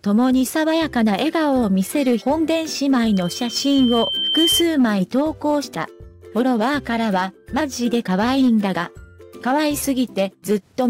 共に爽やかな笑顔を見せる本殿姉妹の写真を複数枚投稿した。フォロワーからは、マジで可愛いんだが、可愛すぎてずっと